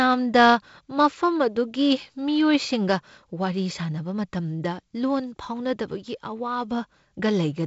ꯃꯐꯝ ꯑꯗꯨꯒꯤ ꯃꯤꯑꯣꯏꯁꯤꯡꯒ ꯋꯥꯔꯤ ꯁꯥꯅꯕ ꯃꯇꯝꯗ ꯂꯣꯟ ꯐꯥꯎꯅꯗꯕꯒꯤ ꯑꯋꯥꯕꯒ ꯂꯩꯒꯗ꯭ꯔꯥ?